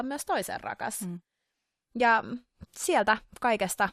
myös toisen rakas. Mm. Ja sieltä kaikesta